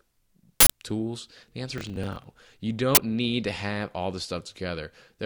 tools? The answer is no. You don't need to have all this stuff together. There